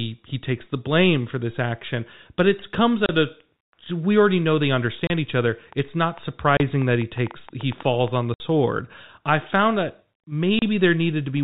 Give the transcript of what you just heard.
he he takes the blame for this action, but it comes at a we already know they understand each other. It's not surprising that he takes he falls on the sword. I found that maybe there needed to be